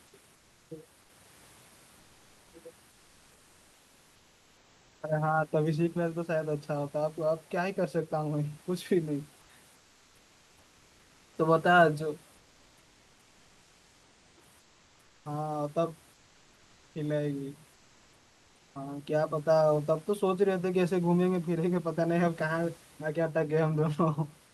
अरे हाँ तभी सीख लेते तो शायद अच्छा होता आप आप क्या ही कर सकता हूँ मैं कुछ भी नहीं तो बता जो हाँ तब खिलाएगी हाँ क्या पता तब तो सोच रहे थे कि ऐसे घूमेंगे फिरेंगे पता नहीं अब कहाँ ना क्या अटक गए हम दोनों